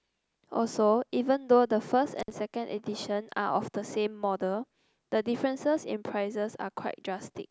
also even though the first and second edition are of the same model the differences in prices are quite drastic